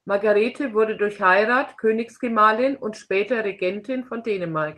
Margarete wurde durch Heirat Königsgemahlin und später Regentin von Dänemark.